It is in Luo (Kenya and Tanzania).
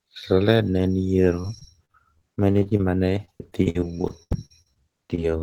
Sled ne en yiero ma ne ji ma ne dhi wuoth ​​tiyogo